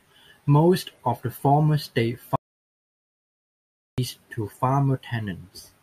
Most of the former state leased to farmer tenants.